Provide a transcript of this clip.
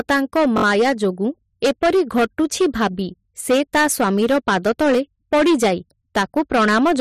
ଦେବତାଙ୍କ ମାୟା ଯୋଗୁଁ ଏପରି ଘଟୁଛି ଭାବି, ସେ ତା ସ୍ଵାମୀର ପାଦତଳେ ପଡ଼ିଯାଇ, ତାକୁ ପ୍ରଣାମ